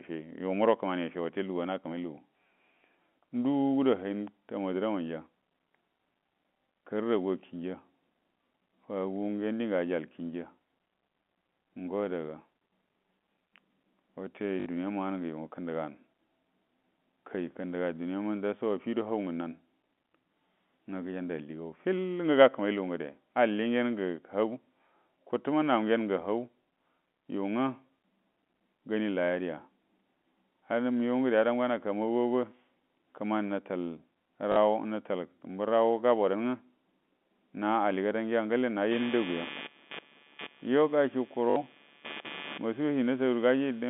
ashe yomuro kəmani ashe wute luguwa hakəmai lugu nduugudo hayin tamo dəramanja karragua kinja fagu ngen dingə ayiyal kinja ngo adaga wute duniyama wahungə yumu kəndəgaan kai kəndəga duniyama ndaso affido hau ngə nanə nga gəjandə alliagu fillə ngə gakəmai lugu ngə de alli ngen ngə hau kuttəma nau ngen ngə hau yu nga gani laya dəya haman migau ngəde adm ngana kamagn wage kəmani hətal rawe nətal burrago gabodanə nga na aligadanya ngalle na yanindaguya yo gashuku go masifa shi natagudə gaji